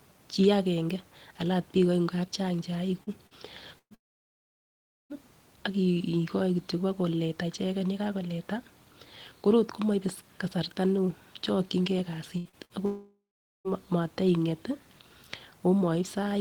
chii agenge Alan ot bik oeng ngap Chang chaik kuk, Kotor nii akii skikoi kityok pakoleta icheken, yekakoleta kor ot komoibe kasarta neo chokingee kasit ako komatinget tii omosib sait